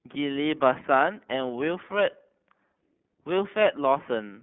Ghillie Basan and Wilfed Wilfed Lawson